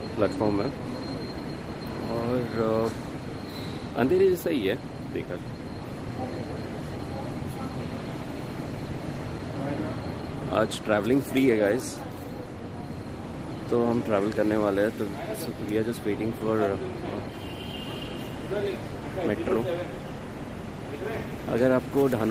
platform है और uh, अंधेरे से सही है देखा आज ट्रैवलिंग फ्री है गाइस तो हम ट्रैवल करने वाले हैं तो we are just waiting for metro अगर आपको